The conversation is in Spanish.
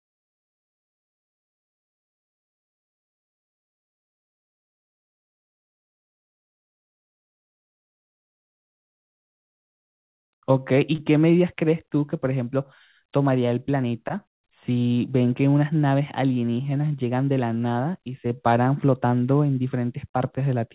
¿Ok? ¿Y qué medidas crees tú que, por ejemplo, tomaría el planeta si ven que unas naves alienígenas llegan de la nada y se paran flotando en diferentes partes de la